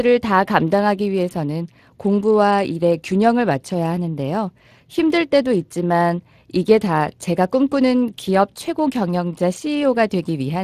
다 감당하기 위해서는 공부와 일의 균형을 맞춰야 하는데요. 힘들 때도 있지만 이게 다 제가 꿈꾸는 기업 최고 경영자 CEO가 되기 위한